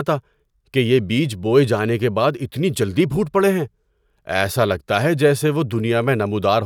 آتا کہ یہ بیج بوئے جانے کے بعد اتنی جلدی پھوٹ پڑے ہیں۔ ایسا لگتا ہے جیسے وہ دنیا میں نمودار